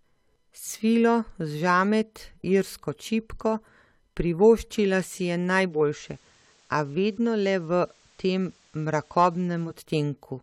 Svilo, žamet, irsko čipko, privoščila si je najboljše, a vedno le v tem mrakobnem odtenku.